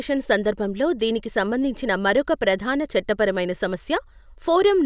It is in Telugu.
సందర్భంలో దీనికి సంబంధించిన మరొక ప్రధాన చట్టపరమైన సమస్య ఫోరమ్